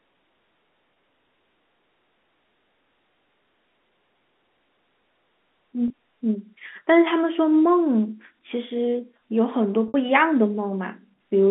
嗯嗯，但是他们说梦其实有很多不一样的梦嘛，比如